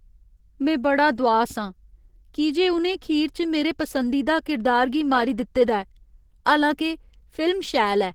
में बड़ा दुआस आं, की जे उ'नें खीर च मेरे पसंदीदा किरदार गी मारी दित्ते दा ऐ, हालां के फिल्म शैल ऐ।